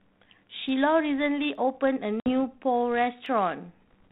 Shiloh recently opened a new Pho restaurant